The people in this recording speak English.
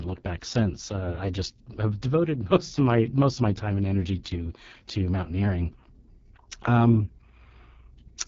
looked back since. Uh, mm-hmm. I just have devoted most of my most of my time and energy to to mountaineering. Um,